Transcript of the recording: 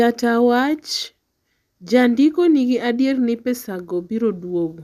Jata wach: "Jondiko nigi adier ni pesago biro duogo.